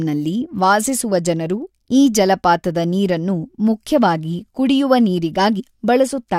ವಾಸಿಸುವ ಜನರು ಈ ಜಲಪಾತದ ನೀರನ್ನು ಮುಖ್ಯವಾಗಿ ಕುಡಿಯುವ ನೀರಿಗಾಗಿ ಬಳಸುತ್ತಾರೆ.